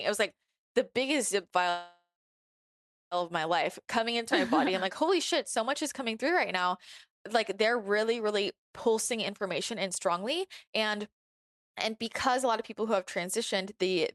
it was like the biggest zip file of my life coming into my body i'm like holy shit so much is coming through right now like they're really really pulsing information in strongly and and because a lot of people who have transitioned the